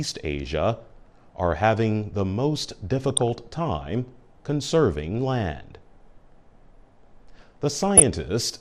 East Asia are having the most difficult time conserving land. The scientists